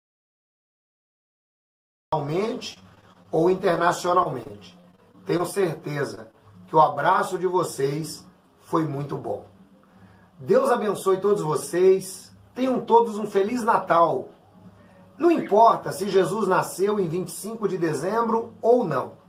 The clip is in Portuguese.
nacionalmente ou internacionalmente. Tenho certeza que o abraço de vocês foi muito bom. Deus abençoe todos vocês. Tenham todos um feliz Natal. Não importa se Jesus nasceu em 25 de dezembro ou não.